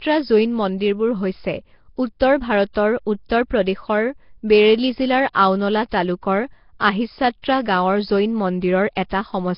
জৈন মন্দিৰবোৰ হৈছে উত্তৰ ভাৰতৰ উত্তৰ প্ৰদেশৰ বেৰেলী জিলাৰ আওনলা তালুকৰ আহিচ্ছাত্ৰা গাঁৱৰ জৈন মন্দিৰৰ এটা